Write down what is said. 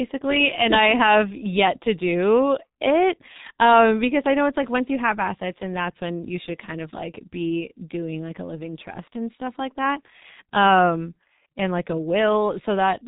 basically, and I have yet to do it um, because I know it's like once you have assets, and that's when you should kind of like be doing like a living trust and stuff like that, um, and like a will, so that